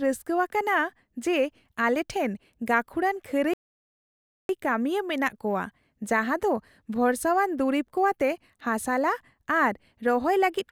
ᱨᱟᱹᱥᱠᱟᱹ ᱟᱠᱟᱱᱟ ᱡᱮ ᱟᱞᱮᱴᱷᱮᱱ ᱜᱟᱹᱠᱷᱩᱲᱟᱱ ᱠᱷᱟᱹᱨᱟᱹᱭ ᱠᱟᱹᱢᱤᱭᱟᱹ ᱢᱮᱱᱟᱜ ᱠᱚᱣᱟ ᱡᱟᱦᱟᱸ ᱫᱚ ᱵᱷᱚᱨᱥᱟᱣᱟᱱ ᱫᱩᱨᱤᱵ ᱠᱚ ᱟᱛᱮ ᱦᱟᱥᱟ ᱞᱟ ᱟᱨ ᱨᱚᱦᱚᱭ ᱞᱟᱹᱜᱤᱫ